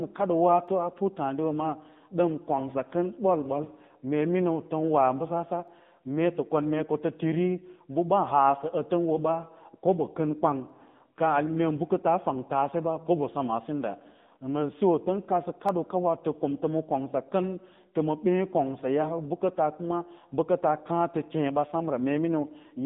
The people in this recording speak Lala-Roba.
kadoo waato a puttǎǎdiwa maa ɗəm kongsa kəm ɓol-ɓol, mee miniu tən ura bəsasa mee tə kon mee ko tə tiri bə ɓaa halasə ətə wo ɓa koɓaa kən kwang kai meen bə kətaa fang tase ɓa kobo semma sinda ma siyo tən kaɗsə kaɗoo waato tə ma kongsa kən tə ma ɓěě kongsaya bə kə taa kaã tə keẽ ɓa sem ra mee miniu